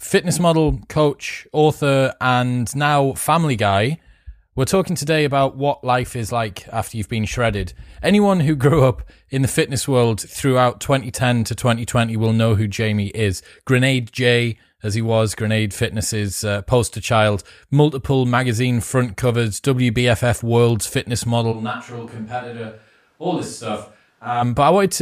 fitness model, coach, author, and now family guy. We're talking today about what life is like after you've been shredded. Anyone who grew up in the fitness world throughout 2010 to 2020 will know who Jamie is. Grenade J, as he was, Grenade Fitness's uh, poster child, multiple magazine front covers, WBFF World's fitness model, natural competitor, all this stuff. Um, but I wanted